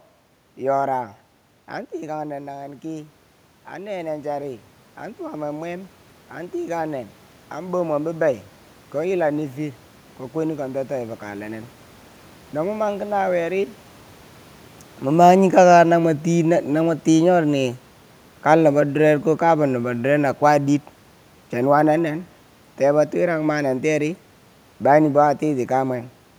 yora an tikan nen naghen ki a ne- nenchari a tuwamwen mwem a tikan nen an bomwenbibei ko yila nifir ko kweni kontatoi fo kaalenen no mwe manki nawuyeri mwe mayi ka- ka na mwetiyo kal nubodure ko kabum nubodure na mwe kwadir chiya nuwanen nin kebo twirak manentiyeri bani bou, a titikamwe